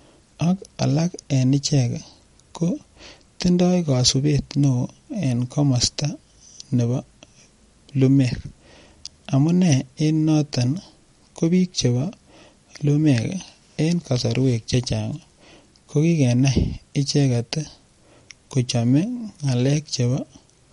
ak alak en ichek ko tindoi kasubet neo en komosta nebo lumeek amune en noto ko bik Che bo lumeek en kasarwek Che Chang ko ki kenai ichek kechome ngalek chebo